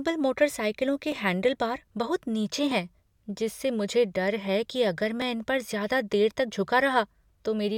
मोटरसाइकिलों के हैंडलबार बहुत नीचे हैं जिससे मुझे डर है कि अगर मैं इम पर ज़्यादा देर तक झुका रहा तो मेरी